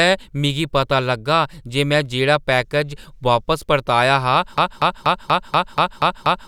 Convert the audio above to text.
मिगी पता लग्गा जे में जेह्ड़ा पैकेज वापस परताया हा